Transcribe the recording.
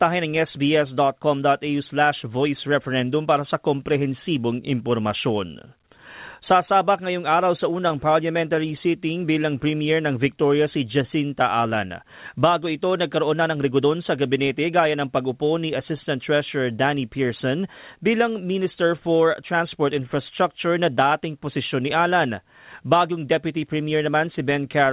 bisitahin ang sbs.com.au slash voice referendum para sa komprehensibong impormasyon. Sasabak ngayong araw sa unang parliamentary sitting bilang premier ng Victoria si Jacinta Allan. Bago ito, nagkaroon na ng rigodon sa gabinete gaya ng pagupo ni Assistant Treasurer Danny Pearson bilang Minister for Transport Infrastructure na dating posisyon ni Allan. Bagong Deputy Premier naman si Ben Carroll